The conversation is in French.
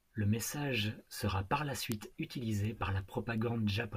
Le message sera par la suite utilisé par la propagande